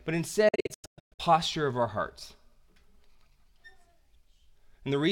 but instead, it's a posture of our hearts. And the